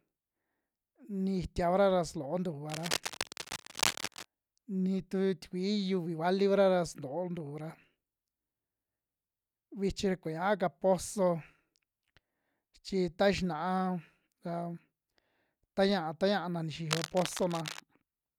ni itia kura ra su loo ntuvara, ni tu tikui yuvi vali kura ra su loo ntuura, vichi ra kuñaa ka pozo chi ta xinaa ka ta ñia ta ñiana ni xiyo pozona,